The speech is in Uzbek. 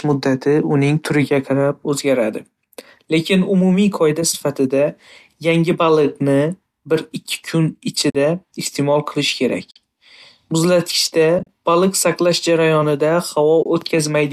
muddati uning turiga qarab o'zgaradi, lekin umumiy qoida sifatida, yangi baliqni bir ikki kun ichida iste'mol qilish kerak. Muzlatgichda baliq saqlash jarayonida havo o'tkazmaydigan